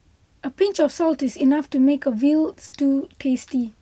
a pinch of salt is enough to make a Veal Stew tasty